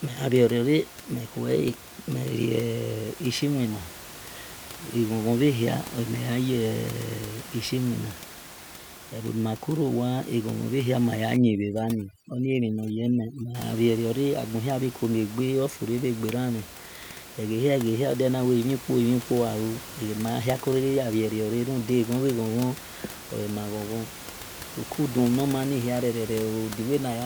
Mel gha bhe riore mhel kuele mel rie egho gho behia mel ah zishi wina ebho ni ma hia koya rebba eghon ghon bhe hia oe mako yarrbha oni emhi noryeme oghabie riore agbon bia bhe ko mie ghe bhegberan mhieghehia odiawe wmhiu kpoemhiiu kpo ogha lu egbe nimahia kiriri ya bhiw rore rundu eghon ghe ghon oe ma ghon ghon ukuduwa nor mami bia rere ooo di way na